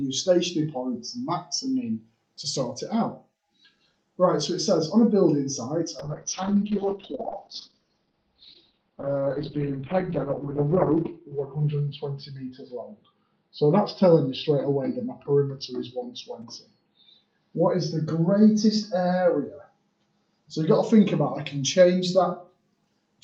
to use stationary points and max and min to sort it out. Right, so it says on a building site, a rectangular plot uh, is being pegged out with a rope 120 metres long. So that's telling you straight away that my perimeter is 120. What is the greatest area? So you've got to think about, I can change that,